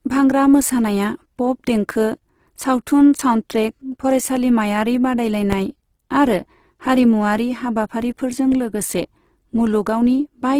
भांगड़ा मोसानाया पप देंखो, सावथुन साउन्डट्रेक, फरायसालिमायारि बादायलायनाय आरो हारिमुयारि हाबाफारिफोरजों लोगोसे मुलुगावनि बायदि